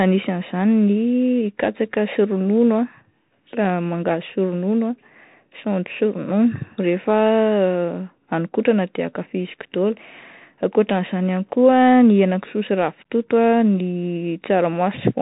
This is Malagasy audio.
anisan'izany ny katsaka sy ronono ah, mangahazo sy ronono ah, saonjo sy ronono, rehefa hanin-kotrana dia ankafiziko daholo, akotran'izany ihany koa ny henakisoa sy ravitoto, ny tsaramaso sy